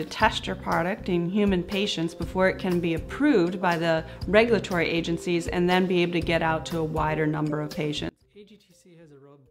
test your product in human patients before it can be approved by the regulatory agencies and then be able to get out to a wider number of patients. AGTC has a robust